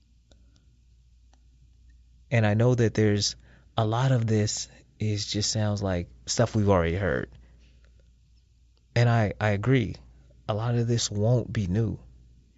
And I know that there's a lot of this is just sounds like stuff we've already heard. And I, I agree. A lot of this won't be new.